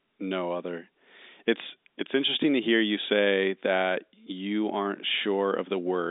no other. It's it's interesting to hear you say that you aren't sure of the worth